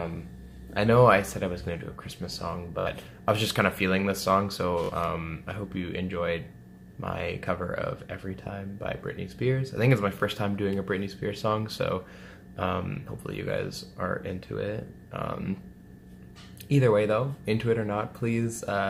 um, I know I said I was going to do a Christmas song, but I was just kind of feeling this song, so um, I hope you enjoyed my cover of Everytime by Britney Spears. I think it's my first time doing a Britney Spears song, so um, hopefully you guys are into it. Um, either way, though, into it or not, please uh,